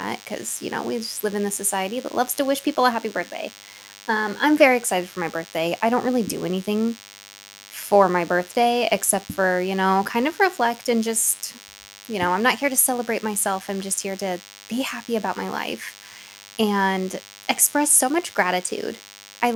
that because, you know, we just live in a society that loves to wish people a happy birthday. Um, I'm very excited for my birthday. I don't really do anything for my birthday, except for, you know, kind of reflect and just, you know, I'm not here to celebrate myself. I'm just here to be happy about my life and express so much gratitude. I